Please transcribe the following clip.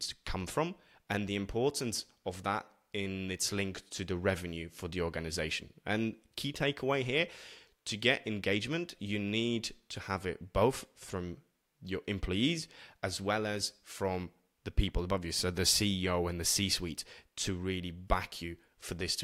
to come from, and the importance of that in its link to the revenue for the organization. And key takeaway here to get engagement, you need to have it both from your employees as well as from the people above you, so the CEO and the C suite, to really back you for this to